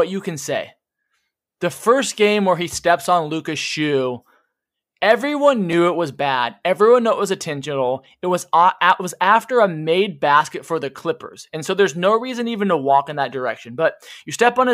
you can say. The first game where he steps on Luka's shoe Everyone knew it was bad. Everyone knew it was intentional. It was uh, it was after a made basket for the Clippers, and so there's no reason even to walk in that direction. But you step on his